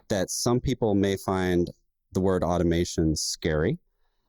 that some people may find the word automation scary.